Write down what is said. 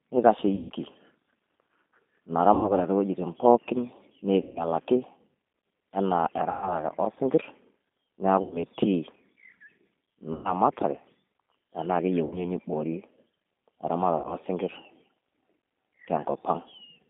neitasheyieki ina ramatare too wuejitin pookin neiteng`elaki enaa eramatare oo sinkirr niaku imetii ina ramatare tenaa keyieuni neiboori eramatare oo sinkirr te nkop ang.